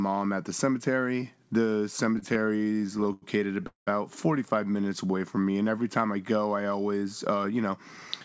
mom at the cemetery. The cemetery is located about 45 minutes away from me, and every time I go, I always, uh, you know,